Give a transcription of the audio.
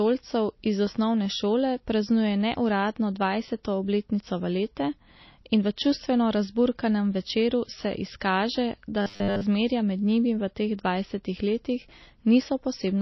sošolcev iz osnovne šole praznuje neuradno dvajseto obletnico valete in v čustveno razburkanem večeru se izkaže, da se razmerja med njimi v teh dvajsetih letih niso posebno